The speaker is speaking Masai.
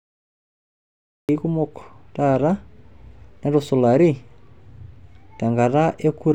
kumok taata netusulari tenkata e kura